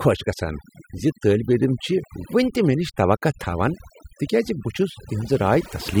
خۄش گژھان ز طٲلب علم چھ وٕنہ تہ مےٚ نش توقع تھوان تکیازِ بہ چھُس تہنز راے تسلیم